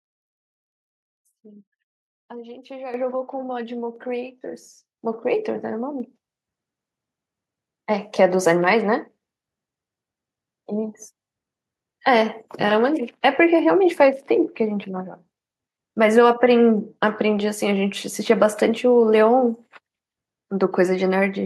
sim. A gente já jogou com o mod Mo Creators. Mo Creators era o nome? É, que é dos animais, né? Isso. É, era maneiro. É porque realmente faz tempo que a gente não joga. Mas eu aprendi, aprendi assim, a gente assistia bastante o Leon do Coisa de Nerd